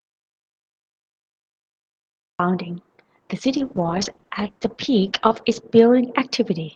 founding, the city was at the peak of its building activity.